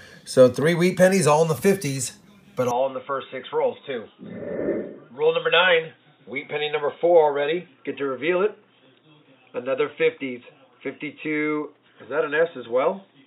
So three wheat pennies, all in the 50s, but all in the first six rolls, too. Roll number nine, wheat penny number four already. Get to reveal it. Another 50s. 52, is that an S as well?